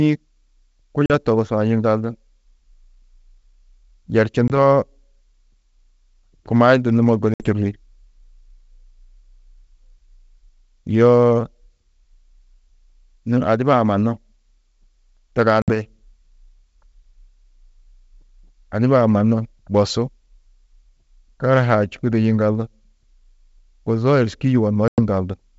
kuyo togusã yiŋgaldu yerčundoo kumayundu numo gudi tûrri, yoo nû adiba-ã mannu tigandi, adiba-ã mannu bosú, karahaa čûkudo yiŋgaldu, kuzo êriski yugonnó yiŋgaldu.